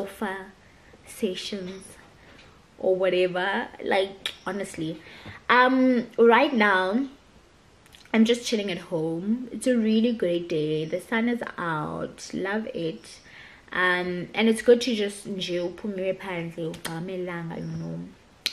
sofa sessions or whatever like honestly um right now i'm just chilling at home it's a really great day the sun is out love it um and it's good to just nje uphumile you know